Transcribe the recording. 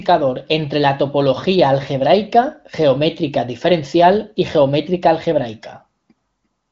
unificador entre la topología algebraica, geometría diferencial y geometría algebraica.